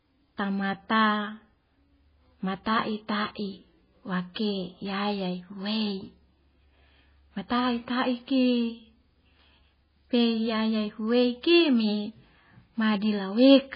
tamata mata'i ta'i wake yayai huwei mata ita iki pei yayai huwei kei me madila weka